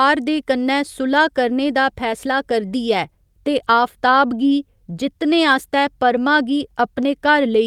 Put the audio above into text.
दे कन्नै सुलह् करने दा फैसला करदी ऐ ते आफताब गी जित्तने आस्तै परमा गी अपने घर लेई